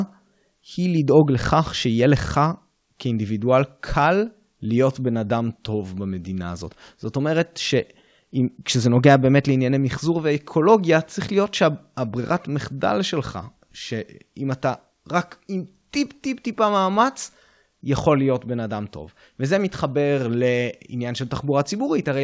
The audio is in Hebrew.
היא לדאוג לכך שיהיה לך כאינדיבידואל קל להיות בן אדם טוב במדינה הזאת. זאת אומרת שכשזה נוגע באמת לענייני מחזור ואקולוגיה, צריך להיות שהברירת מחדל שלך, שאם אתה רק עם טיפ טיפ טיפה מאמץ, יכול להיות בן אדם טוב. וזה מתחבר לעניין של תחבורה ציבורית. הרי